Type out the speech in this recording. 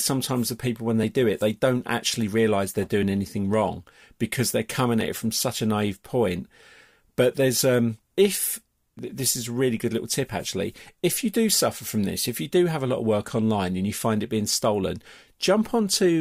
sometimes the people when they do it, they don't actually realise they're doing anything wrong because they're coming at it from such a naive point. But there's um, if this is a really good little tip actually. If you do suffer from this, if you do have a lot of work online and you find it being stolen, jump onto